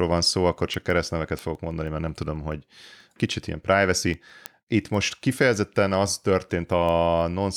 van szó, akkor csak keresztneveket fogok mondani, mert nem tudom, hogy kicsit ilyen privacy itt most kifejezetten az történt a nonsense